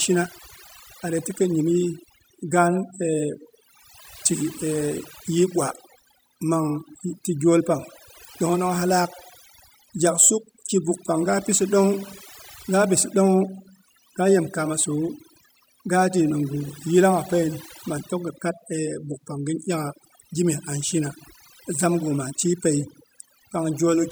maashina adetikɨn nyimyii gaan ti yɨi bwa mana ti gyolpang, ɗong ɗong ngha laak gyaksuk kibuule pangga pisi ɗong, ga bisi ɗongnwu ga yem kaa masewu, ga dyi ningu yilangha panmang tok gɨ kad buk pang gɨn iyangha gimyes an shina zam gu maa tyi pei pang gyolu